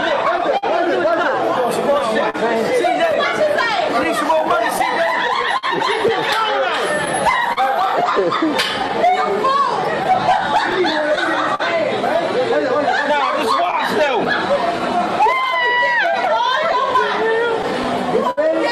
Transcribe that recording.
What the